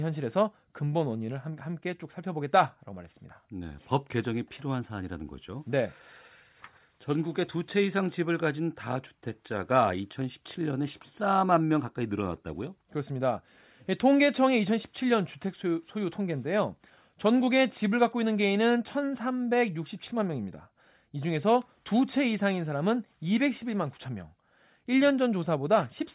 현실에서 근본 원인을 함께 쭉 살펴보겠다라고 말했습니다. 네, 법 개정이 필요한 사안이라는 거죠. 네. 전국에 두 채 이상 집을 가진 다주택자가 2017년에 14만 명 가까이 늘어났다고요? 그렇습니다. 예, 통계청의 2017년 주택 소유, 소유 통계인데요. 전국에 집을 갖고 있는 개인은 1,367만 명입니다. 이 중에서 두 채 이상인 사람은 211만 9천 명. 1년 전 조사보다